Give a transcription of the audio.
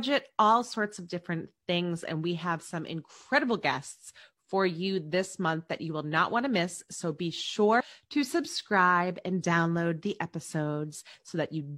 budget, all sorts of different things. And we have some incredible guests for you this month that you will not want to miss. So be sure to subscribe and download the episodes so that you